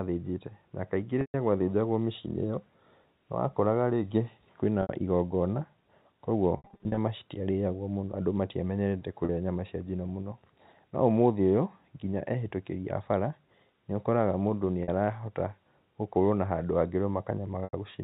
mathĩnjĩte. Na kaingĩ rĩrĩa gwathĩnjagwo mĩciĩ-inĩ ĩyo nĩ wakoraga rĩngĩ kwĩna igongona, koguo nyama citiarĩagwo mũno, andũ matiamenyerete kũrĩa nyama cia njino mũno. No ũmũthĩ ũyũ, nginya ehĩtũkĩri a nyama nĩ ũkoraga mũndũ nĩ arahota gũkorwo na handũ angĩrũma kanyama ga gũcinwo